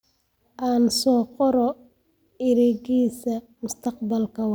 Aan soo qoro eraygiisa, mustaqbalka